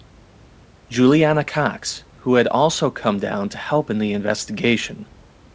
Julianna Cox, who had also come down to help in the investigation.